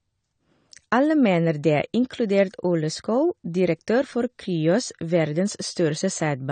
"Alle mener det, inkludert Ole Schou, direktør for Cryos, verdens største sædbank".